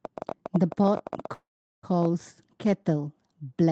the pot calls kettle